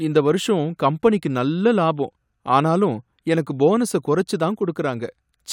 இந்த வருஷம் கம்பெனிக்கு நல்ல லாபம், ஆனாலும் எனக்கு போனஸ குறச்சு தான் கொடுக்கறாங்க.